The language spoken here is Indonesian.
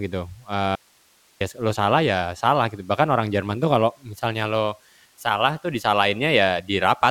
gitu. Uh, ya lo salah ya salah gitu. Bahkan orang Jerman tuh kalau misalnya lo salah tuh disalahinnya ya di rapat